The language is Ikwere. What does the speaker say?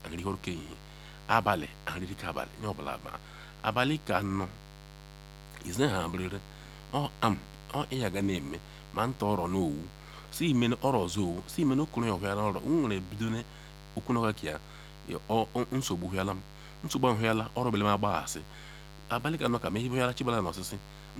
anrwhoru ke chehen abali anriri ke abali nye obula baa abalika ano iziha berere oram owoiyega me manta oro nuwu simena oro su owo isiemena okaru veyaloro nweren bido okwunu oro kia nsugbu whehialem nsogbu whehialem oro beleaqbayasi abake ano kam me hemakale chubulem nu oshishi